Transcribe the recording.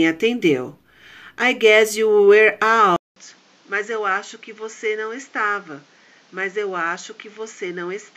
atendeu. I guess you were out. Mas eu acho que você não estava. Mas eu acho que você não